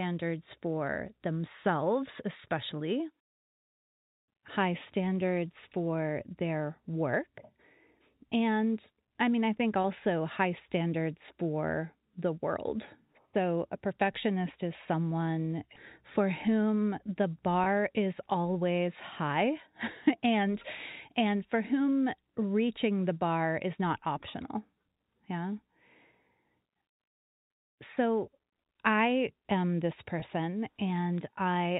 standards for themselves, especially, high standards for their work. And I mean, I think also high standards for the world. So, a perfectionist is someone for whom the bar is always high and and for whom reaching the bar is not optional. Yeah. So, I am this person, and I